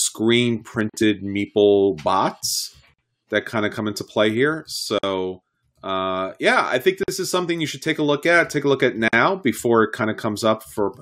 screen printed meeple bots that kind of come into play here so uh yeah i think this is something you should take a look at take a look at now before it kind of comes up for